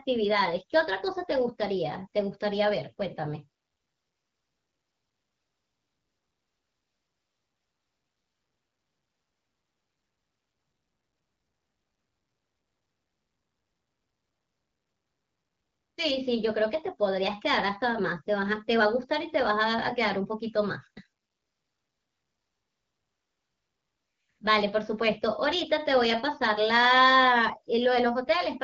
actividades. ¿Qué otra cosa te gustaría? ¿Te gustaría ver? Cuéntame. Sí, sí, yo creo que te podrías quedar hasta más. Te vas a- te va a gustar y te vas a a quedar un poquito más. Vale, por supuesto. Ahorita te voy a pasar la, eh, lo de los hoteles